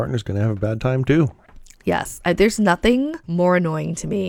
partner's going to have a bad time too. Yes. I, there's nothing more annoying to me.